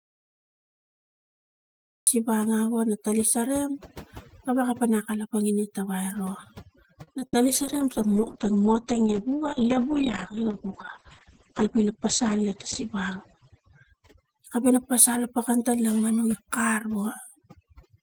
siva angavo na talis arem gawek a pana kalapang ini tawai ro, na talis a rem no tange buk a labu iang ina buka kalapang ina pasal ale ta siva, kana gi pasal ta pakan ta laman wogi kar o